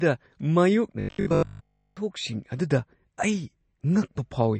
ꯃꯥꯌꯣꯛꯅꯈꯤꯕ ꯋꯥꯊꯣꯛꯁꯤꯡ ꯑꯗꯨꯗ ꯑꯩ ꯉꯛꯄ ꯐꯥꯎꯏ꯫